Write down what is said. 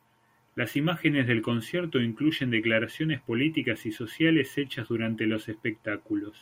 Las imágenes del concierto incluyen declaraciones políticas y sociales hechas durante los espectáculos.